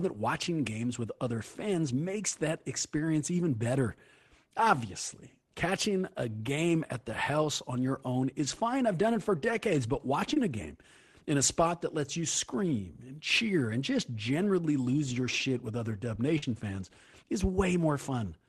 that watching games with other fans makes that experience even better. Obviously, catching a game at the house on your own is fine. I've done it for decades, but watching a game in a spot that lets you scream and cheer and just generally lose your shit with other Dub Nation fans is way more fun.